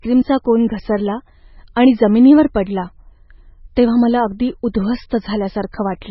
आईस्क्रीमचा cone घसरला आणि जमिनीवर पडला तेव्हा मला अगदी उद्ध्वस्त झाल्यासारखं वाटलं.